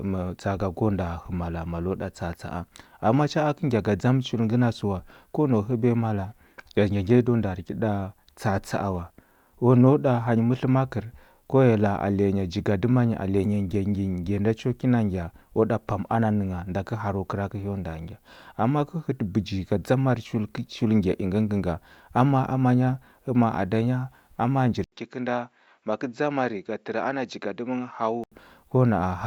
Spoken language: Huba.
tsa aka go nda hə mala, malo ɗa tsa atsa a. Amma macha kə ngya ga dzam chul ngəna sə wa, ko nau həbiya mala, ya ngya ngya yi da nda ki ɗa tsa atsa a wa. O nau ɗa hanyi mətlə makər ko ghəya la a alenya jigadəma nyi alenya ngya nyi ngya ngya ngya nda cho kina ngya o ɗa pam ana nəngha, nda kə har o kəra kə hyo nda ngya. Amma ma kə hətə bəji ga dzamar chulkə chul ngya ingə ngəngə nga. Ama amanya? Əma adanya? Ama njir ki kənda? Ma kə dzamari ga təra ana jigadəma nghə hawu ko na